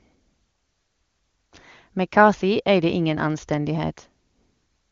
McCarthy eide ingen anstendighet.